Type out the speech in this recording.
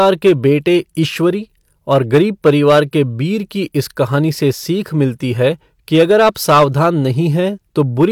के बेटे ईश्वरी और ग़रीब परिवार के बीर की इस कहानी से सीख मिलती है कि अगर आप सावधान नहीं हैं तो बुरी